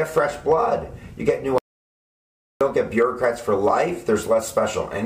get fresh blood, you get new don't get bureaucrats for life, there's less special